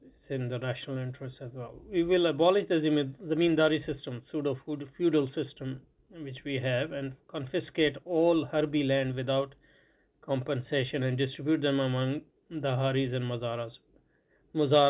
it's in the national interest as well. We will abolish the zamindari system, pseudo feudal system which we have, and confiscate all Harbi land without compensation and distribute them among the Haris and Mazaras.